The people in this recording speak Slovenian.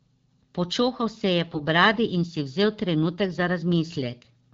Počohal se je po bradi in si vzel trenutek za razmislek.